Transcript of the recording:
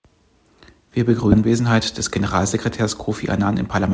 Wir begrüßen Anwesenheit des Generalsekretärs Kofi Annan im Parlament